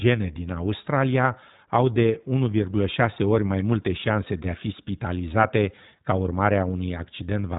din Australia au de 1,6 ori mai multe șanse de a fi spitalizate ca urmare a unui accident